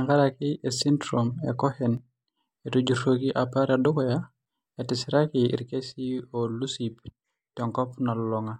tenkaraki esindirom eCohen etujuruoki apa tedukuya, etisiraki irkesii oolus ip tenkop nalulung'a.